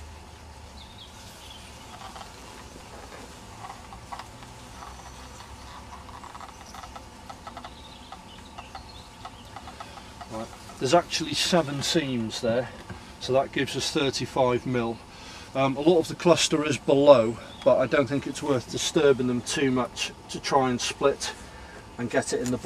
Right. There's actually seven seams there, so that gives us 35 mil. Um, a lot of the cluster is below, but I don't think it's worth disturbing them too much to try and split and get it in the